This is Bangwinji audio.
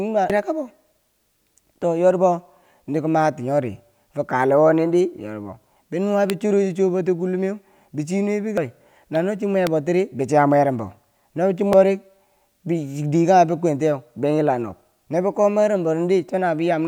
bwirakabo to yorbo no kom, matiyori fo kaalewonin di to yoribo benuwa bichorowochichoboti kulummeu be chinuwe bekitoi nanochi mwabotiri bechiyamworumbo nochi mwanbori kidekanghe bikwen tiyeu banyila nob nobiko. o mwerumboridi chonawo biyam